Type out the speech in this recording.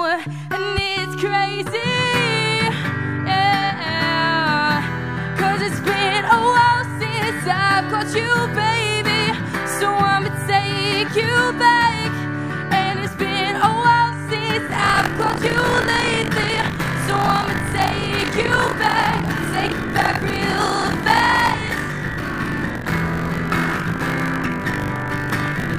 you back.